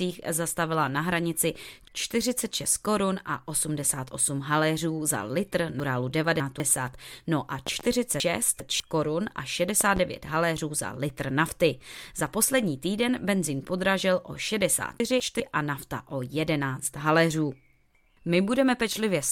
zastavila na hranici 46 korun a 88 haléřů za litr naturálu 90, no a 46 korun a 69 haléřů za litr nafty. Za poslední týden benzín podražil o 64 a nafta o 11 haléřů. My budeme pečlivě